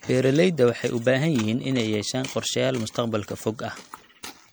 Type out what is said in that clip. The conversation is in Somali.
Beeralayda waxay u baahan yihiin inay yeeshaan qorshayaal mustaqbalka fog ah.